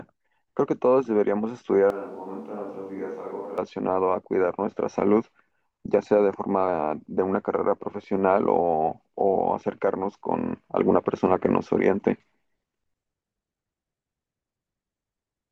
Creo que todos deberíamos estudiar en algún momento de nuestras vidas algo relacionado a cuidar nuestra salud, ya sea de forma de una carrera profesional o, o acercarnos con alguna persona que nos oriente.